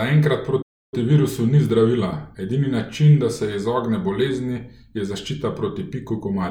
Zaenkrat proti virusu ni zdravila, edini način, da se izogne bolezni, je zaščita proti piku komarjev.